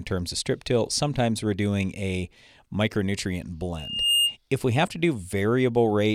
terms of strip till. Sometimes we're doing a micronutrient blend. If we have to do variable rate